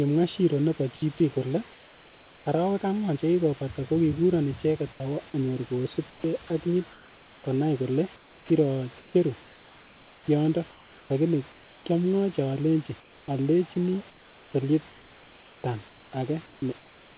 Kimwa shiro nebo GP kole,"Arawek angwan chekikobata, kokikuron icheket awo anyor kosiibge ak kin konai kole kirocheru tiondo, lakini kiamwochi alenyi oldechini Cellutant age